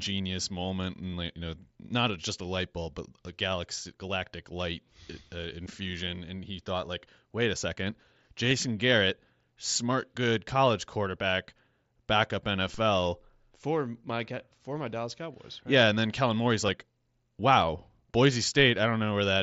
genius moment, and like, you know, not a, just a light bulb, but a galaxy galactic light uh, infusion. And he thought like, wait a second, Jason Garrett, smart, good college quarterback, backup NFL for my for my Dallas Cowboys. Right? Yeah, and then Kellen Moore is like, "Wow, Boise State. I don't know where that